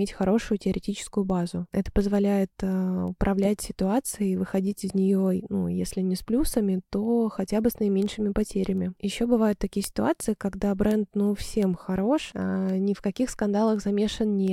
иметь хорошую теоретическую базу. Это позволяет э, управлять ситуацией и выходить из нее, ну, если не с плюсами, то хотя бы с наименьшими потерями. Еще бывают такие ситуации, когда бренд, ну, всем хорош, а ни в каких скандалах замешан не